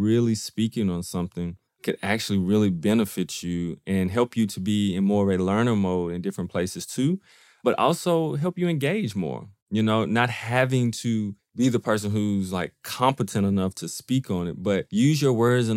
really speaking on something could actually really benefit you and help you to be in more of a learner mode in different places too, but also help you engage more. You know, not having to be the person who's like competent enough to speak on it, but use your words in